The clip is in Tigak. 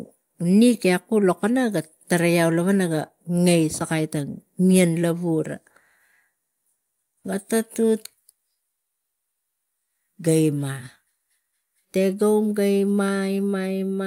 nik ekul lo kono ga tarai iau lava naga ngai sakai tang ngien lavu ga tatut ga inia tegaum ga inia inia